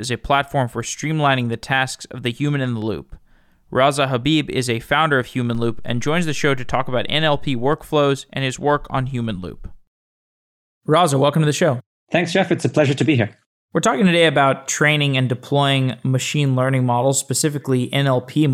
is a platform for streamlining the tasks of the human in the loop. Raza Habib is a founder of Humanloop and joins the show to talk about NLP workflows and his work on Humanloop. Raza, welcome to the show. Thanks, Jeff. It's a pleasure to be here. We're talking today about training and deploying machine learning models, specifically NLP